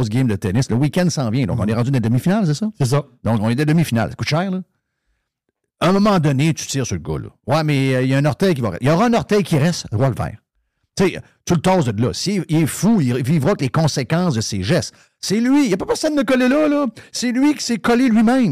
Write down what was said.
games de tennis. Le week-end s'en vient. Donc, on est rendu dans la demi finales c'est ça? C'est ça. Donc, on est dans la demi finales Ça coûte cher, là. À un moment donné, tu tires sur le gars, là. Ouais, mais euh, il y a un orteil qui va. Il y aura un orteil qui reste, je le faire. T'sais, tu le tasses de là. S'il il est fou, il vivra avec les conséquences de ses gestes. C'est lui. Il n'y a pas personne de coller là. là. C'est lui qui s'est collé lui-même.